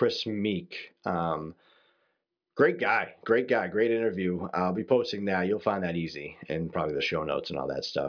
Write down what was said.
Chris Meek. Um, great guy, great guy, great interview. I'll be posting that. You'll find that easy and probably the show notes and all that stuff.